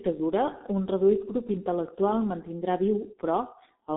dictadura, un reduït grup intel·lectual mantindrà viu, però, el